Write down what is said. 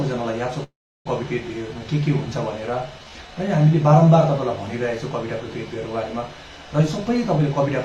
सबैजनालाई याद छ कोभिड एप्रोप्रिएट बिहेभियरमा के के हुन्छ भनेर है हामीले बारम्बार तपाईँलाई भनिरहेछौँ कविता प्रोपेटहरूको बारेमा र यो सबै तपाईँले कविता